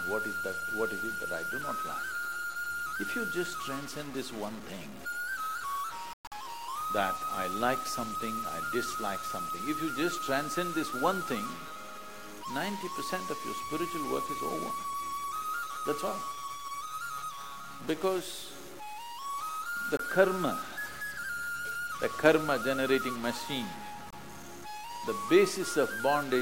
what is that… what is it that I do not like. If you just transcend this one thing, that I like something, I dislike something, if you just transcend this one thing, ninety percent of your spiritual work is over. That's all. Because the karma, the karma generating machine the basis of bondage